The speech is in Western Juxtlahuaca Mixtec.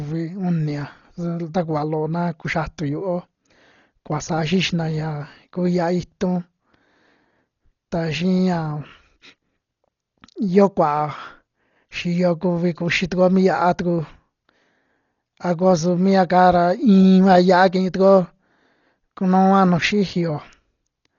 uvi, uni'a su takuva loo na ku xiatu yu'uo kuva saa xixina ya kuu yia'a itun, ta xii ya yio kuaa xiyo kuvi kuxi tukuo mi yia'a tuku, a ko su mia'ka ra iin va yia'a kii tukuo kunua nuu xiyo